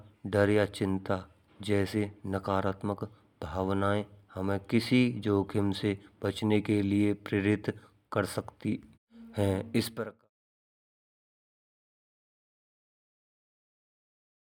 डर या चिंता जैसे नकारात्मक भावनायें हमें किसी जोखिम से बचने के लिये प्रेरित कर सकती हैं। इस प्रकार भावनायें निर्णय लेने की प्रक्रिया को देखकर